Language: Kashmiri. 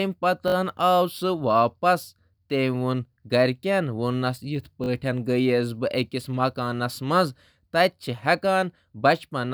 ییلہٕ گھر واپس آو، تٔمۍ ووٚن پنٛنِس مٲلِس ماجہِ یِتھ کٔنۍ زِ تٔمۍ وُچھ تہٕ